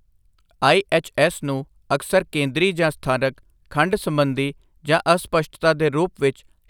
ਆਈ. HS. ਨੂੰ ਅਕਸਰ ਕੇਂਦਰੀ ਜਾਂ ਸਥਾਨਿਕ, ਖੰਡ ਸੰਬੰਧੀ, ਜਾਂ ਅਸਪਸ਼ਟਤਾ ਦੇ ਰੂਪ ਵਿੱਚ